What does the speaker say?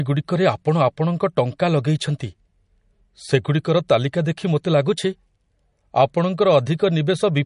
କମ୍ପାନୀଗୁଡ଼ିକରେ ଆପଣ ଆପଣଙ୍କ ଟଙ୍କା ଲଗେଇଛନ୍ତି, ସେଗୁଡ଼ିକର ତାଲିକାଦେଖି ମୋତେ ଲାଗୁଛି, ଆପଣଙ୍କର ଅଧିକ ନିବେଶ